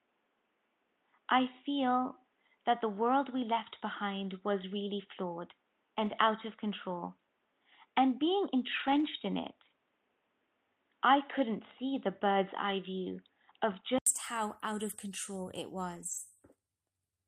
I feel that the world we left behind was really flawed and out of control. And being entrenched in it, I couldn't see the bird's eye view of just how out of control it was.